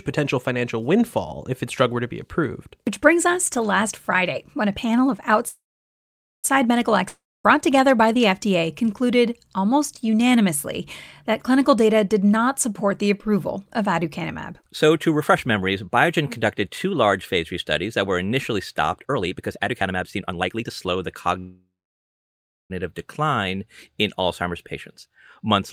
potential financial windfall if its drug were to be approved. Which brings us to last Friday, when a panel of outside medical experts brought together by the FDA concluded almost unanimously that clinical data did not support the approval of aducanumab. So to refresh memories, Biogen conducted two large phase 3 studies that were initially stopped early because aducanumab seemed unlikely to slow the cognitive decline decline in Alzheimer's patients. Months